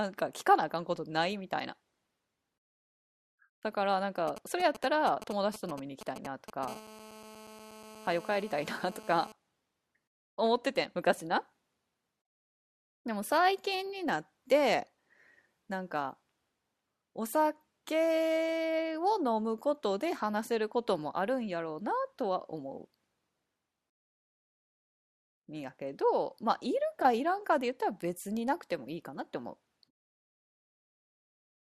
んか聞かなあかんことないみたいな。だからなんか、それやったら友達と飲みに行きたいなとか、はよ帰りたいなとか思っててん、昔な。でも最近になって、なんか、お酒を飲むことで話せることもあるんやろうなとは思うんやけど、まあ、いるかいらんかで言ったら別になくてもいいかなって思